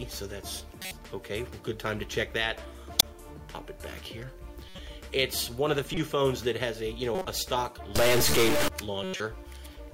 so that's Okay, good time to check that. Pop it back here. It's one of the few phones that has a, you know, a stock landscape launcher.